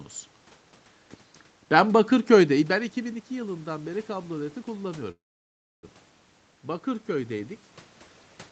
Ben Bakırköy'de ben 2002 yılından beri kabloneti kullanıyorum. Bakırköy'deydik.